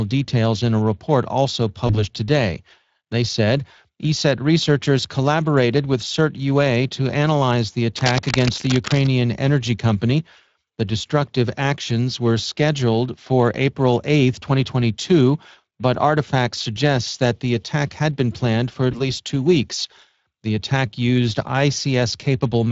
details in a report also published today. They said ESET researchers collaborated with CERT UA to analyze the attack against the Ukrainian energy company. The destructive actions were scheduled for April 8, 2022, but artifacts suggest that the attack had been planned for at least two weeks. The attack used ICS capable